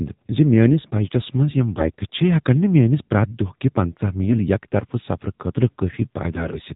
ز میٲنس بجٹس منٛز یم بائیکہٕ چھ ہیکن نہٕ میانہ پریتھ دۄہ کہ پنژہَ میل یکہٕ طرفہٕ سفرٕ خٲطرٕ کٲفی پائیدار ٲستھ۔